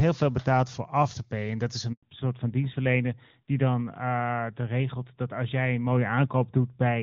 heel veel betaald voor Afterpay. En dat is een soort van dienstverlener die dan uh, regelt dat als jij een mooie aankoop doet bij